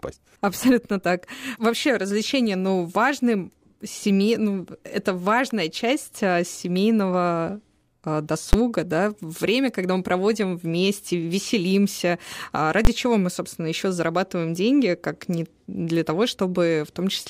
впасть. Абсолютно так. Вообще развлечения, ну, важным семей, ну, это важная часть а, семейного а, досуга, да, время, когда мы проводим вместе, веселимся, а, ради чего мы, собственно, еще зарабатываем деньги, как не для того, чтобы в том числе